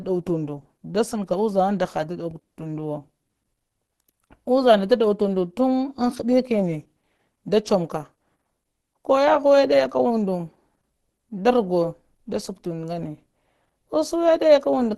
dawo tunɗu, tun an haɗɗeƙini da chumka koh yahge wede kaga unɗu da raggowo ɗa sapp tunɗu ngan e uss wedde kagg unɗuna